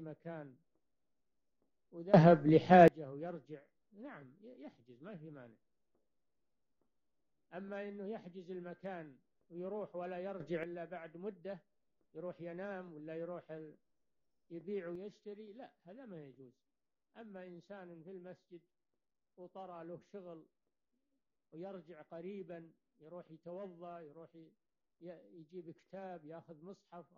مكان وذهب لحاجة ويرجع نعم يحجز ما في مانع أما أنه يحجز المكان ويروح ولا يرجع إلا بعد مدة يروح ينام ولا يروح يبيع ويشتري لا هذا ما يجوز أما إنسان في المسجد وطرى له شغل ويرجع قريبا يروح يتوضأ يروح يجيب كتاب ياخذ مصحف